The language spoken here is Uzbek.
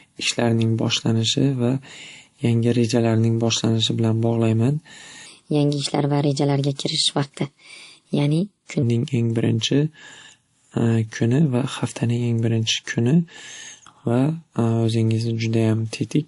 ishlarning boshlanishi va yangi rejalarning boshlanishi bilan bog'layman yangi ishlar va rejalarga kirishish vaqti ya'ni kunning eng birinchi kuni va xaftaning eng birinchi kuni va o'zingizni judayam tetik